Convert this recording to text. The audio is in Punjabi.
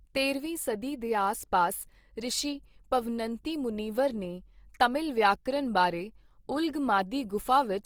ਤੇਰਵੀਂ ਸਦੀ ਦੇ ਆਸ ਪਾਸ ਰਿਸ਼ੀ ਪਵਨੰਤੀ ਮੁਨੀਵਰ ਨੇ ਤਾਮਿਲ ਵਿਆਕਰਨ ਬਾਰੇ ਉਲਗ-ਮਾਧੀ ਗੁਫ਼ਾ ਵਿੱਚ